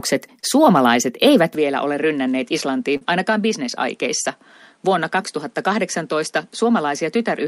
suomalaiset eivät vielä ole rynnänneet Islantiin ainakaan bisnesaikeissa. Vuonna 2018 suomalaisia tytäryhtiöitä